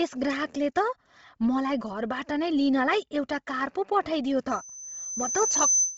त्यस ग्राहकले त मलाई घरबाट नै लिनलाई एउटा कार पो पठाइदियो त। म त छक्क